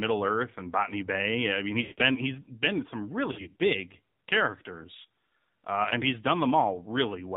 Middle Earth and Botany Bay. I mean, he's been he's been some really big characters, uh, and he's done them all really